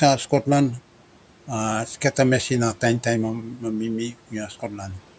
saa skotlan, sikia ta mes iny nainy taitai ma mamimi iaya skotlan,